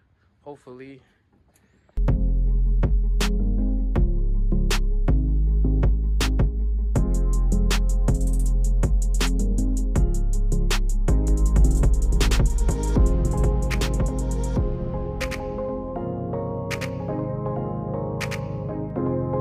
hopefully